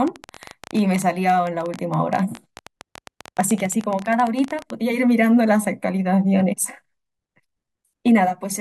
y me salía en la última hora. Así que así como cada horita podía ir mirando las actualizaciones. Y nada, pues